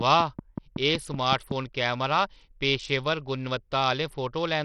वाह्! एह्‌ smartphone camera पेशेवर गुणवत्ता आह्‌ले फोटो